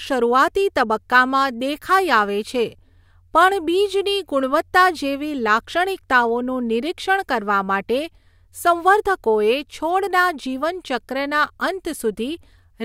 શરૂઆતી તબક્કામાં દેખાઈ આવે છે, પણ બીજની ગુણવત્તા જેવી લાક્ષણિકતાઓનું નિરિક્ષણ કરવા માટે સંવર્ધકોએ છોડના જીવન ચક્રના અંત સુધી